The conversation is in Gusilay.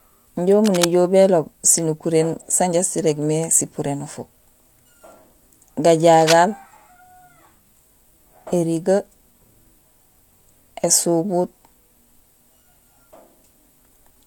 Injé umu néjool béloob sinukuréén sanja sirégmé sipuré nufuuk: gajagal, irigee, ésubut,